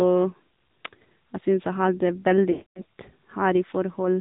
Og jeg syns jeg har det veldig fint her i forhold.